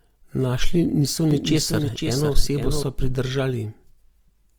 Našli niso ničesar, eno osebo so pridržali.